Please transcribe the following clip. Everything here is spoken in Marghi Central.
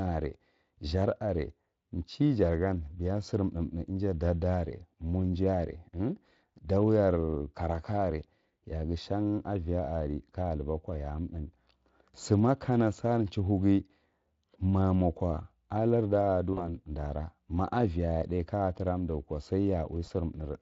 ar, zar are chi jar gan, beya sir thum thum ija ɗawatar karaka are yaghi shan aviya aoli kaya laba ko ya a thun. Suma kaya sara chauhughi iya moo ko ahh larda a aduwan ɗara ma aviyaye thiye ka a tra a ɗahku ko sai ya a uwi sir thur